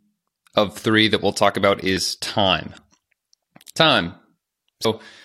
of three that we'll talk about is time. Time. So